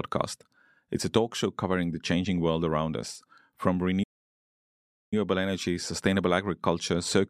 podcast. It's a talk show covering the changing world around us, from renewable energy, sustainable agriculture, circular